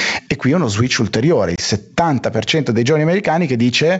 e qui uno switch ulteriore. Il 70% dei giovani americani che dice